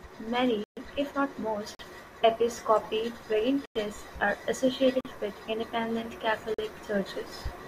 Many, if not most, "episcopi vagantes" are associated with Independent Catholic Churches.